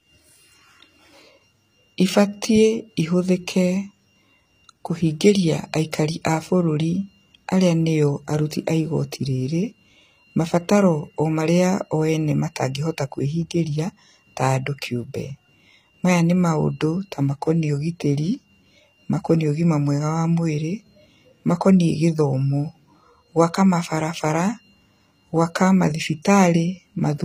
ibatiĩ ihũthĩke kũhingĩria aikari a bũrũri arĩa nĩo aruti a igooti rĩrĩ, mabataro omarĩa o ene matangĩhota kwĩhingĩria ta andũ kĩũmbe, maya nĩ maũndũ ta makoniĩ ũgitĩri, makoniĩ ũgima mwega wa mwĩrĩ, makoniĩ gĩthomo, gwaka mabarabara, gwaka mathibitarĩ,